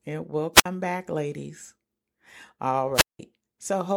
It will come back, ladies. All right. So